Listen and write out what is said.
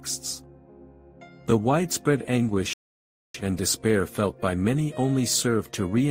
texts. The widespread anguish and despair felt by many only served to